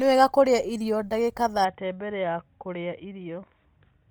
wega kurĩa irio ndagika thate mbere ya kurĩa irio